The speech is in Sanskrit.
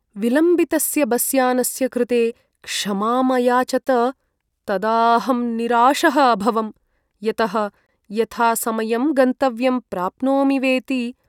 विलम्बितस्य बस्यानस्य कृते क्षमाम् अयाचत तदा अहं निराशः अभवं, यतः यथासमयम् गन्तव्यं प्राप्नोमि वेति